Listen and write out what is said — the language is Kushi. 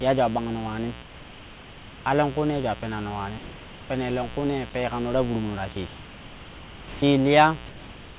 Ya julat bangno ulanim, a longkuunee penei longkunee peekano ta vuruum no ta shii, shii li ya